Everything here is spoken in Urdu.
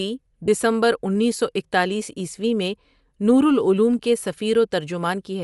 دسمبر انیس سو اکتالیس عیسوی میں نور العلوم کے سفیر وترجمان کی